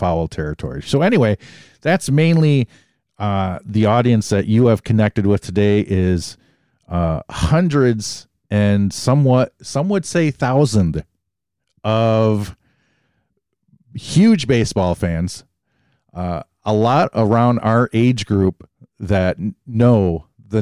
foul territory. So, anyway, that's mainly uh, the audience that you have connected with today is uh, hundreds and somewhat, some would say thousand of huge baseball fans, uh, a lot around our age group that know the